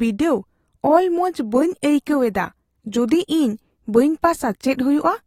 ᱵᱤᱰᱟᱹᱣ ᱚᱞ ᱢᱚᱡ ᱵᱟᱹᱧ ᱟᱹᱭᱠᱟᱹᱣᱮᱫᱟ ᱾ ᱡᱩᱫᱤ ᱤᱧ ᱵᱟᱹᱧ ᱯᱟᱥᱼᱟ, ᱪᱮᱫ ᱦᱩᱭᱩᱜᱼ ᱟ ?